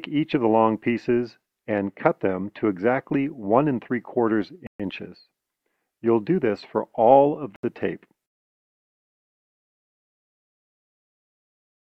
each of the long pieces and cut them to exactly one and three quarters inches. You'll do this for all of the tape.